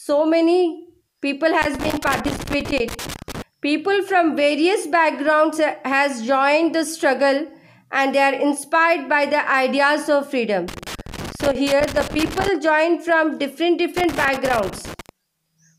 so many people has been participated People from various backgrounds uh, has joined the struggle and they are inspired by the ideas of freedom. So here the people joined from different different backgrounds